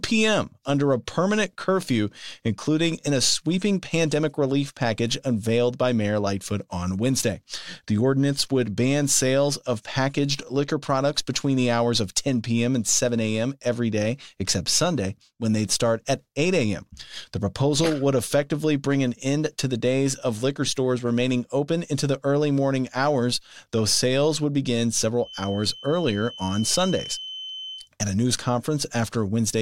p.m. under a permanent curfew, including in a sweeping pandemic relief package unveiled by Mayor Lightfoot on Wednesday. The ordinance would ban sales of packaged liquor products between the hours of 10 p.m. and 7 a.m. every day, except Sunday, when they'd start at 8 a.m. The proposal would effectively bring an end to the days of liquor stores remaining open into the early morning hours, though sales would begin several hours earlier on Sundays. At a news conference after Wednesday's